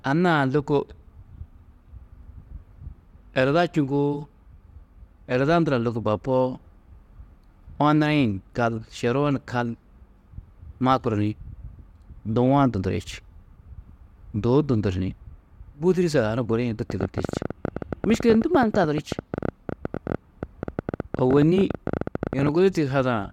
Anna-ã lôko ereda čûuŋgoo, ereda ndura lôko bapoo, onuri-ĩ ni kal šeroo ni kal makuru ni duu-ã dunduri či, duu dunduru ni budurî sagahunu gudi-ĩ du tigirdi či, miškile ndû mannu tadurú či, ôwonni yunu gudi tuyuhadã